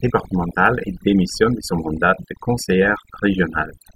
départemental et démissionne de son mandat de conseillère régionale.